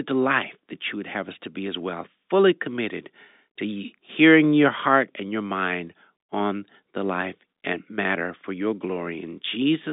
to life that you would have us to be as well, fully committed to hearing your heart and your mind on the life and matter for your glory. In Jesus'